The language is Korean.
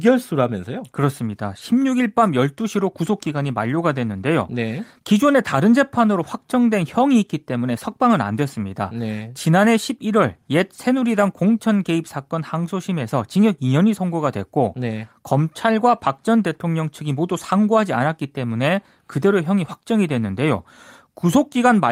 기결수라면서요? 그렇습니다. 16일 밤 12시로 구속 기간이 만료가 됐는데요. 네. 기존의 다른 재판으로 확정된 형이 있기 때문에 석방은 안 됐습니다. 네. 지난해 11월 옛 새누리당 공천 개입 사건 항소심에서 징역 2년이 선고가 됐고 네. 검찰과 박 전 대통령 측이 모두 상고하지 않았기 때문에 그대로 형이 확정이 됐는데요. 구속기간